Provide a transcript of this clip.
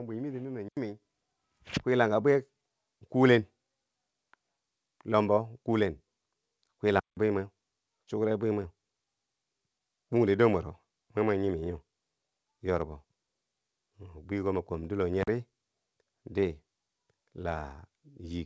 bwimi ti mi man nyimi, kwilanhka bwiyek kuulen, lombo kulen kwilang bwi mweu chukre bwimeu, kungde dor mwero mwi mo nyimi nyo yorbo, hm bwiko ma kwoom dilo nyeri, di laa yiken